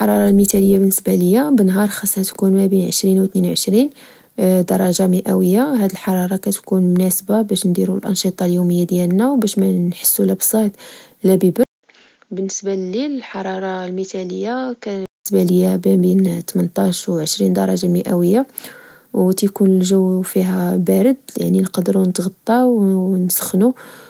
الحرارة المثالية بالنسبة ليا، بنهار خاصها تكون مابين عشرين و تنين وعشرين درجة مئوية، هاد الحرارة كتكون مناسبة باش نديرو الأنشطة اليومية ديالنا، وباش منحسو لا بصهد، لا ببرد. بالنسبة الليل، الحرارة المتالية بالنسبة ليا مابين تمنطاش و عشرين درجة مئوية، وتكون الجو فيها بارد، يعني نقدرو نتغطاو و نسخنو